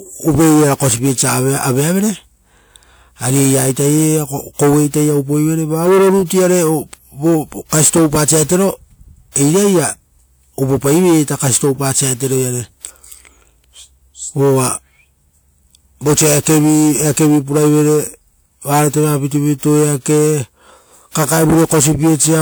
upeirara kosipiesia auepavere. ari eira ita eira koue iria upoivere, auerorutuiare tuariripa pitupituro eira upo pai veira. Ora vosa eakevi puraivere riakova ora oirato upiepa pitupitu o-eake; kakae vure kosipiesia